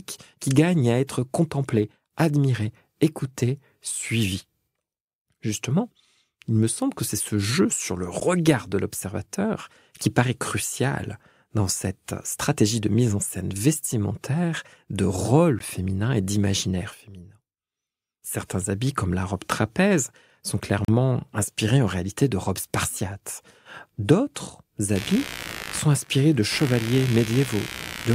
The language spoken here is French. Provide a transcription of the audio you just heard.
qui gagne à être contemplé, admiré, écouté, suivi. Justement, il me semble que c'est ce jeu sur le regard de l'observateur qui paraît crucial dans cette stratégie de mise en scène vestimentaire de rôle féminin et d'imaginaire féminin. Certains habits, comme la robe trapèze, sont clairement inspirés en réalité de robes spartiates. D'autres habits sont inspirés de chevaliers médiévaux, de